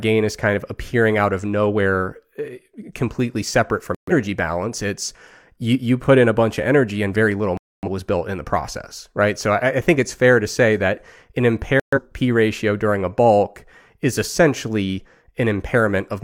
gain is kind of appearing out of nowhere uh, completely separate from energy balance. It's you, you put in a bunch of energy and very little was built in the process, right? So I, I think it's fair to say that an impaired P ratio during a bulk is essentially an impairment of